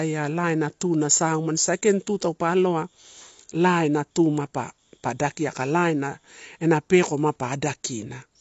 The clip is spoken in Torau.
saia, la ana tu na saumano, sakaini tu, taupa aloa la ana tu mapa dakia aka la ena ena peko mapa adakina.